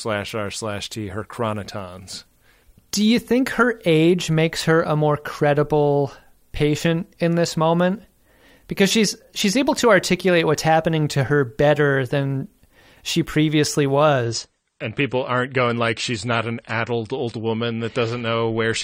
slash R slash T, her chronotons. Do you think her age makes her a more credible patient in this moment? Because she's she's able to articulate what's happening to her better than she previously was and people aren't going like she's not an addled old woman that doesn't know where